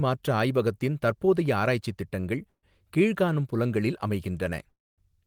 மாற்றஆய்வகத்தின் தற்போதைய ஆராய்ச்சி திட்டங்கள் கீழ்காணும் புலங்களில் அமைகின்றன